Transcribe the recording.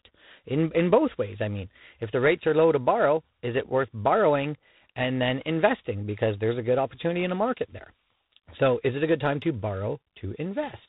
in in both ways? I mean, if the rates are low to borrow, is it worth borrowing and then investing because there's a good opportunity in a market there? So, is it a good time to borrow to invest?